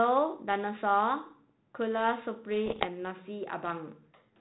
Milo Dinosaur Kueh Syara and Nasi Ambeng